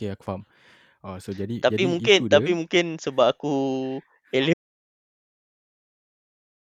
okey aku faham. Oh so jadi tapi jadi mungkin tapi dia. mungkin sebab aku elaborate